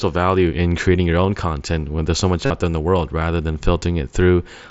value in creating your own content when there's so much out there in the world rather than filtering it through